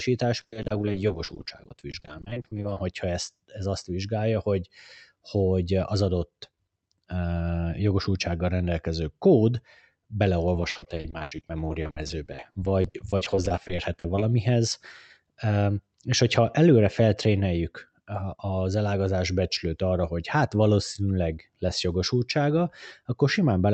ifutasítás például egy jogosultságot vizsgál meg? Mi van, hogyha ezt, ez azt vizsgálja, hogy, hogy az adott jogosultsággal rendelkező kód beleolvashat-e egy másik memória mezőbe, vagy, vagy hozzáférhet-e valamihez, és hogyha előre feltréneljük az elágazás becslőt arra, hogy hát valószínűleg lesz jogosultsága, akkor simán